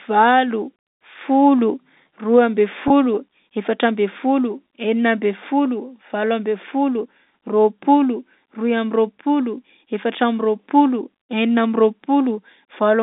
valo, folo, roa amby folo, efatra amby folo, enina amby folo, valo amby folo, roapolo, roy am'roapolo, efatra am'roapolo ,enina am'roapolo, valo